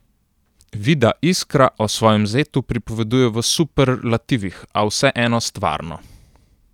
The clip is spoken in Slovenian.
Vida Iskra o svojem zetu pripoveduje v superlativih, a vseeno stvarno.